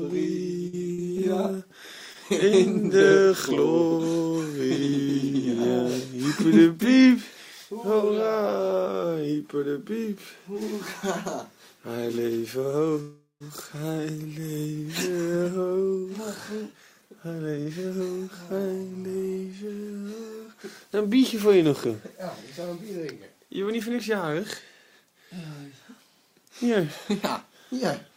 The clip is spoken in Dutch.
gloria, in de gloria. Hyper de piep, hoera, hyper de piep, Hij leven hoog, hij leven hoog. Hij leven nog, hij Een biertje voor je nog. Ja, ik zou een bier drinken. Je bent niet voor niks jarig. Ja. Ja. Ja.